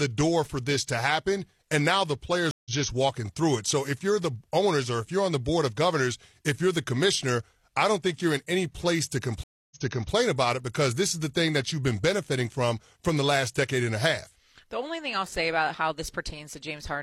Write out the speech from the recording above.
the door for this to happen, and now the players just walking through it. So if you're the owners or if you're on the board of governors, if you're the commissioner, I don't think you're in any place to complain about it because this is the thing that you've been benefiting from from the last decade and a half. The only thing I'll say about how this pertains to James Harden